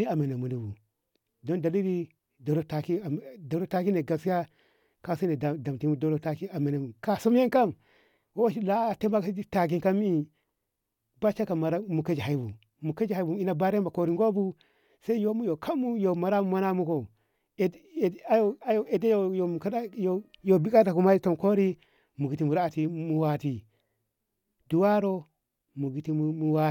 ana muni bu don dalili dara taki dora taki ne gaskia yi damtamudodo kaki a menemu bu kasu mi kam oshila a taimaka ki ba shakka mara mu kaishe bamu mu ina barama kori gaibu sai yumu yu kunmu mara mu mana muko ae ey ey yo bukata koma tam kuni mugtingura shi mu washi dowaro na gittin mu